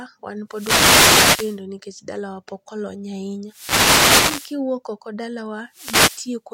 wan pod watiyo gi kendo nikech dalawa pok olony ahinya lakini kiwuok oko dalawa nitie